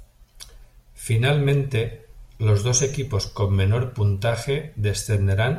Finalmente, los dos equipos con menor puntaje descenderán